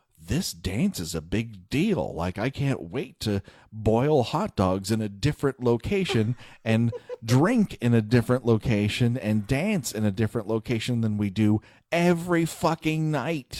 this dance is a big deal. Like, I can't wait to boil hot dogs in a different location and drink in a different location and dance in a different location than we do every fucking night.